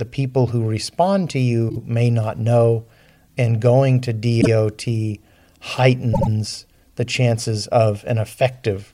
the people who respond to you may not know, and going to DOT heightens the chances of an effective